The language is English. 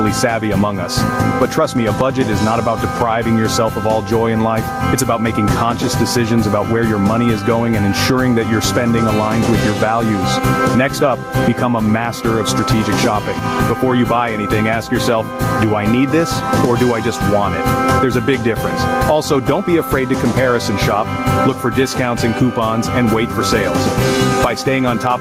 savvy among us. But trust me, a budget is not about depriving yourself of all joy in life, it's about making conscious decisions about where your money is going and ensuring that your spending aligns with your values. Next up, become a master of strategic shopping. Before you buy anything, ask yourself, do I need this, or do I just want it? there's a big difference. Also, don't be afraid to comparison shop, look for discounts and coupons, and wait for sales. By staying on top